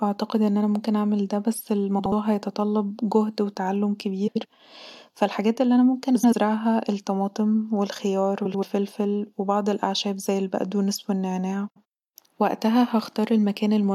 اعتقد ان انا ممكن اعمل دا بس الموضوع هيتطلب جهد وتعلم كبير فالحاجات اللي انا ممكن ازرعها الطماطم والخيار والفلفل وبعض الاعشاب زي البقدونس والنعناع، وقتها هختار المكان